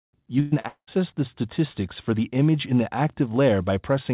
you can access the statistics for the image in the active layer by pressing